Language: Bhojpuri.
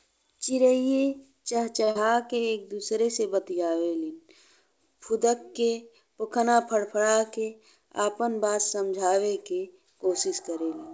चिरइए चहचहा के एक दुसरे से बतियावलिन। फुनकी के पोखन फड़फड़ा के आपन बात समझावे के कोशिश करेलिन।